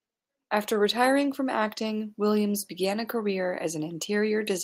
After retiring from acting, Williams began a career as an interior